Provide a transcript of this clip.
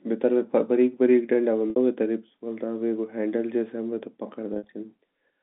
भीतर बरीक-बारीक़ डंडा रंदा वेते रिब्स ब्वल्दा फिर हैंडल जैसे हम वेते पकड़ा छिन